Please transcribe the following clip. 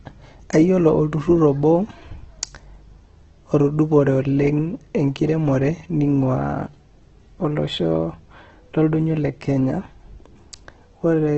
Ayiolo olturrur obo otudupore oleng' enkiremore neing'ua olosho loldoinyo le Kenya. Ore